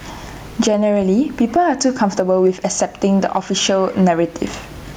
generally people are too comfortable with accepting the official narrative